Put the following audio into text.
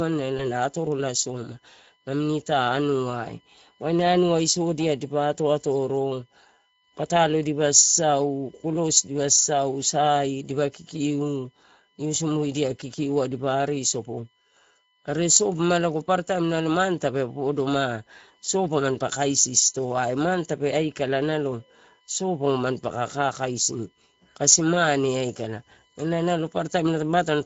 elae na atorola soma, namini. Ita anuai, waini anua isodia dipa ato atoro, patolo dipa sasau, kiosi dipa sasau sai dipa kikiu, iusimudia kikiuai dipa arisopo are sopo ma paparataim mane, tade podo ma sopo mampaka kakaisi, kasi mane aikala. Elae nalo paparataim tampa